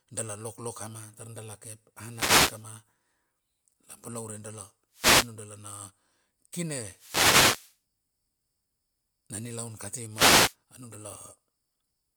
dala loklok kama tar dala ke ap anatnat kama la balaure dala ma nundala na kine na nilaun kati ma anundala,